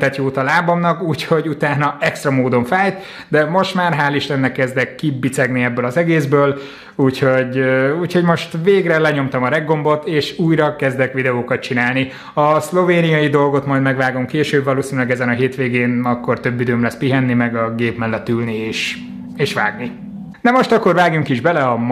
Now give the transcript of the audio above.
tett jót a lábamnak, úgyhogy utána extra módon fájt, de most már hál' Istennek kezdek kibicegni ebből az egészből, föl, úgyhogy, úgyhogy most végre lenyomtam a reggombot, és újra kezdek videókat csinálni. A szlovéniai dolgot majd megvágom később, valószínűleg ezen a hétvégén akkor több időm lesz pihenni, meg a gép mellett ülni és, és vágni. Na most akkor vágjunk is bele a mai